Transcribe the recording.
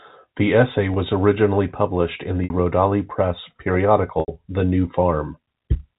The essay was originally published in the Rodale Press periodical "The New Farm".